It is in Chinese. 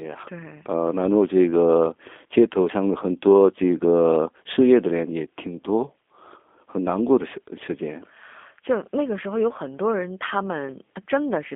呀，对，呃，然后这个街头上的很多这个失业的人也挺多，很难过的时时间。就那个时候有很多人，他们真的是